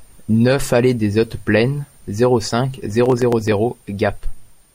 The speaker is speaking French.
neuf allée Dès Hautes Plaines, zéro cinq, zéro zéro zéro, Gap